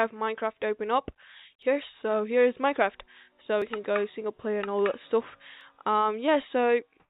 have Minecraft open up here. So here is Minecraft. So we can go single player and all that stuff. Um, yeah, so